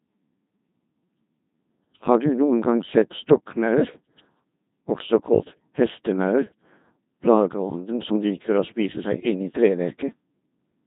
Har du noen gang sett stokkmaur, også kalt hestemaur, plageånden som liker å spise seg inn i treverket?